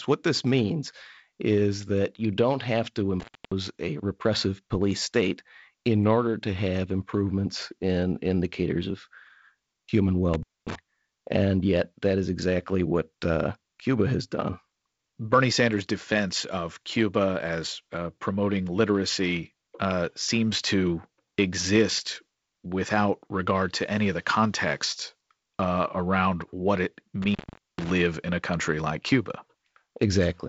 What this means is that you don't have to impose a repressive police state in order to have improvements in indicators of human And yet, that is exactly what uh, Cuba has done. Bernie Sanders' defense of Cuba as uh, promoting literacy uh, seems to exist without regard to any of the context uh, around what it live in a country like Cuba. Exactly.